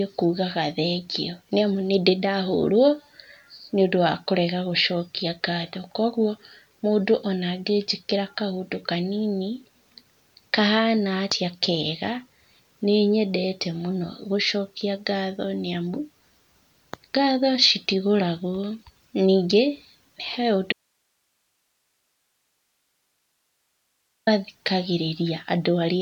thengio, nĩamu nĩndĩ ndahũrwo, nĩũndũ wa kũrega gũcokia ngatho, koguo mũndũ ona angĩjĩkĩra kaũndũ kanini, kahana atĩa kega, nĩ nyendete mũno gũcokia ngatho nĩamu, ngatho citigũragwo nĩngĩ, he ũndũ ũgathikagĩrĩra andũ arĩa